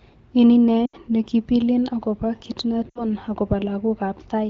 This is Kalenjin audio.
Ini ne nekipilin akopa kitnaton agopa lagok ap Thai